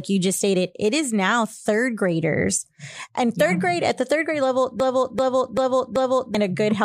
you just stated it is now third graders and third yeah. grade at the third grade level they in a good